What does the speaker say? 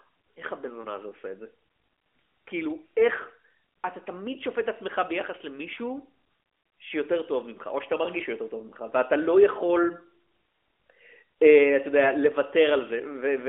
איך הבן זונה הזה עושה את זה? כאילו, איך, אתה תמיד שופט את עצמך ביחס למישהו שיותר טוב ממך, או שאתה מרגיש שיותר טוב ממך, ואתה לא יכול... אה, אתה יודע, לוותר על זה, ו-